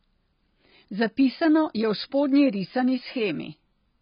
Zapisano je v spodnji risani shemi.